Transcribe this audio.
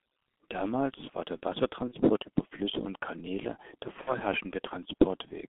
Damals war der Wassertransport über Flüsse und Kanäle der vorherrschende Transportweg.